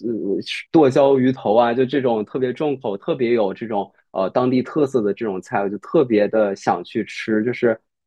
剁椒鱼头啊，就这种特别重口、特别有这种呃当地特色的这种菜，我就特别的想去吃，就是